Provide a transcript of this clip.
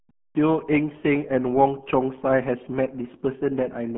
Teo Eng Seng and Wong Chong Sai has met this person that I know